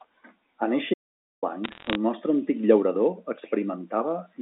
En eixe blanc el nostre antic llaurador experimentava